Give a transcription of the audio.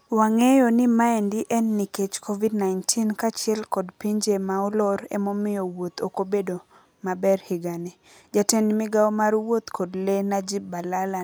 Wang'eyo ni maendi en nikech Covid-19 kaachiel kod pinje maolor emomio wuoth okobedo mabe higani." Jatend migao mar wuoth kod lee Najib Balala